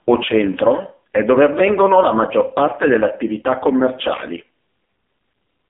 o "Centro", è dove avvengono la maggior parte delle attività commerciali.